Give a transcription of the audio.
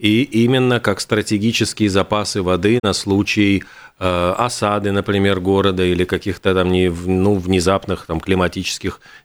и именно как стратегические запасы воды на случай э, осады, например, города или каких-то там ну, внезапных там, климатических